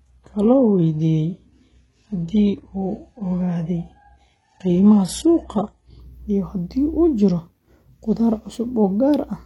kale oo weydiye hadi uu ogaade qimaha suqa ayu hadi uu jiro qudar cusub oo gaar